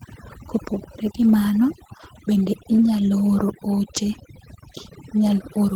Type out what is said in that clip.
Kopogore gi mano bende inyalo oro ote. Inyalo oro